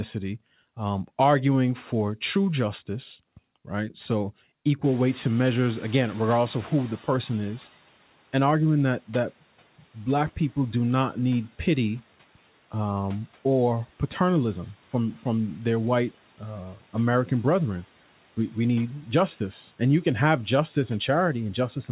ethnicity, um, arguing for true justice, right? So equal weights and measures again, regardless of who the person is, and arguing that that black people do not need pity um, or paternalism from from their white uh, American brethren. We, we need justice. And you can have justice and charity and justice